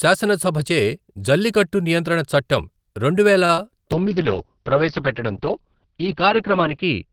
శాసనసభచే జల్లికట్టు నియంత్రణ చట్టం, రెండువేల తొమ్మిదిలో ప్రవేశపెట్టడంతో, ఈ కార్యక్రమానికి